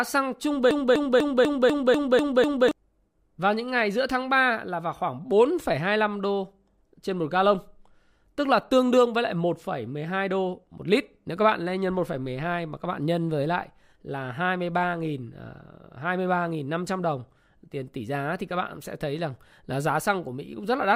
xăng trung bình vào những ngày giữa tháng 3 là vào khoảng 4,25 đô trên một gallon tức là tương đương với lại 1,12 đô một lít nếu các bạn lên nhân 1,12 mà các bạn nhân với lại là 23.000 23.500 à, đồng tiền tỷ giá thì các bạn sẽ thấy rằng là giá xăng của Mỹ cũng rất là đắt